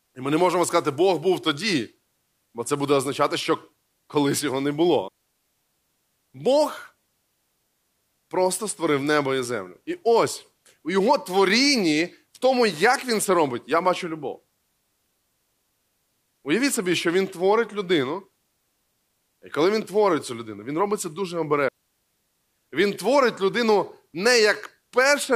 І ми не можемо сказати, Бог був тоді, бо це буде означати, що колись його не було. Бог просто створив небо і землю. І ось у його творінні, в тому, як він це робить, я бачу любов. Уявіть собі, що він творить людину. І коли він творить цю людину, він робиться дуже обережно. Він творить людину не як перше